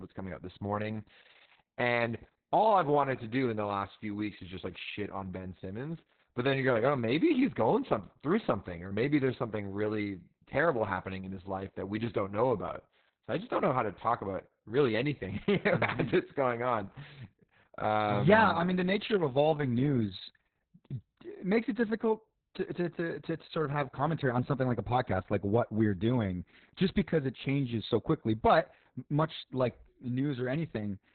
what's coming out this morning. And all I've wanted to do in the last few weeks is just like shit on Ben Simmons but then you're like, oh, maybe he's going some through something, or maybe there's something really terrible happening in his life that we just don't know about. So I just don't know how to talk about really anything mm-hmm. as it's going on. Um, yeah, I mean the nature of evolving news makes it difficult to, to, to, to, sort of have commentary on something like a podcast, like what we're doing, just because it changes so quickly. But much like news or anything,